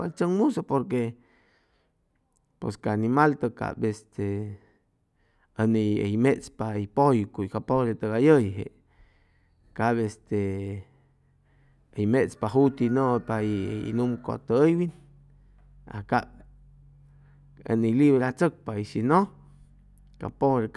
way chʉŋmusʉ porque pʉs ca animal tʉg cap este ʉni mechpa hʉy pʉycuy ca pobre tʉgay hʉyje cap este hʉy mechpa juti nʉmʉypa hʉy numcʉtʉ hʉywin aj cap ʉni librachʉcpa y shi nʉ ca pobre